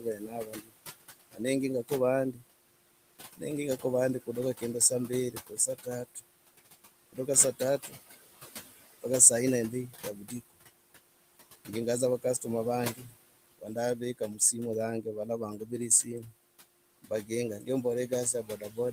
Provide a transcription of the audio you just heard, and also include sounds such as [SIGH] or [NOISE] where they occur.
venavo ndio na nengingako vandi. nengingaka vandi kuduka. kuduka kindu saa mbiri ku saa tau, kuduka saa tatu mpaka saa nne ndi avudiku nginga dza va customer vange vandavika musimu yange valala vangubira osimu vaginga. Ndio mbola [HESITATION] gasi ya boda boda